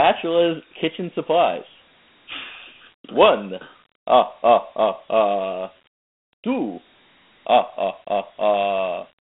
Spatula's Kitchen Supplies. One. Ah, ah, ah, ah. Two. Ah, ah, ah, ah.